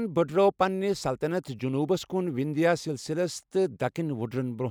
بڈرٲو پنٕنہِ سلطنت جٔنوٗبس کُن وِنٛدھیا سِلسِلس تہ دكنی وٗڈرن برٛونٛہہ